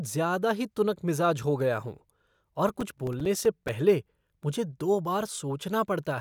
ज्यादा ही तुनकमिज़ाज हो गया हूँ और कुछ बोलने से पहले मुझे दो बार सोचना पड़ता